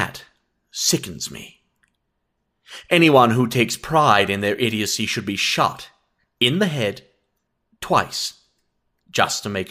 that sickens me. Anyone who takes pride in their idiocy should be shot in the head twice, just to make